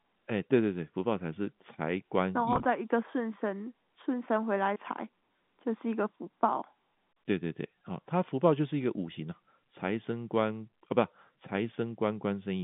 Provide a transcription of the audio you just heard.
哎，对对对，福报财是财官。然后在一个顺神，顺神回来财，就是一个福报。对对对，好，他福报就是一个五行啊，财生官啊，不，财生官，官生印。